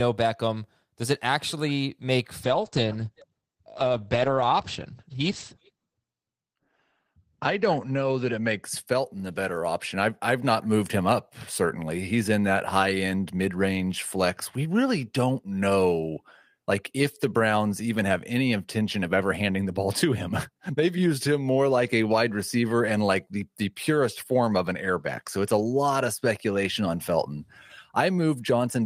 no Beckham? Does it actually make Felton a better option, Heath? I don't know that it makes Felton a better option. I've I've not moved him up. Certainly, he's in that high end, mid range flex. We really don't know, like if the Browns even have any intention of ever handing the ball to him. They've used him more like a wide receiver and like the the purest form of an airback. So it's a lot of speculation on Felton. I moved Johnson